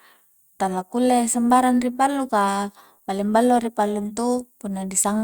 tala kulle sambarang ri pallu ka paling ballo ri pallu intu punna di